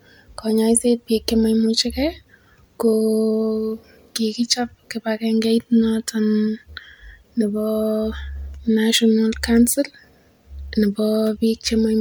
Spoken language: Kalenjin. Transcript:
konyoiset biik chemoimuchegee ko kikichop kibagengeit noton nebo national council nebo biik